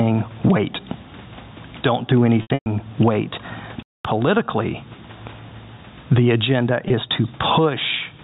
wait don't do anything, wait. politically, the agenda is to push